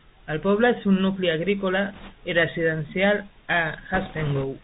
El poble és un nucli agrícola i residencial a Haspengouw.